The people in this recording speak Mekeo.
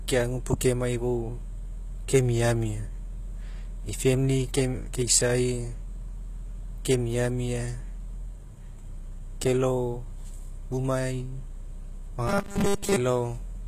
keague puo kemai fou kemiamia e'i famili keisai kemiamia kelao umai agapuge kelao